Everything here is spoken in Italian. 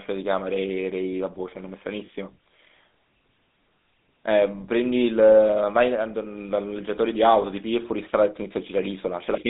si chiama, Rei, Rei, vabbè, c'è un nome stranissimo. Eh, prendi il, vai dal dal noleggiatore di auto, ti pigli fuori strada e ti inizi a girare l'isola. Cioè, alla fine